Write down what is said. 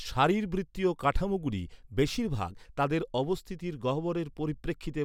শারীরবৃত্তীয় কাঠামোগুলি বেশির ভাগ, তাদের অবস্থিতির গহ্বরের পরিপ্রেক্ষিতে